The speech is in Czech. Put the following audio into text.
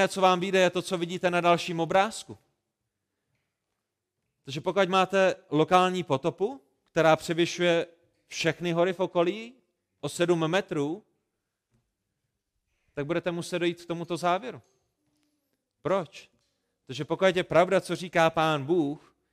co vám vyjde, je to, co vidíte na dalším obrázku. Takže pokud máte lokální potopu, která převyšuje všechny hory v okolí o 7 metrů, tak budete muset dojít k tomuto závěru. Proč? Protože pokud je pravda, co říká pán Bůh,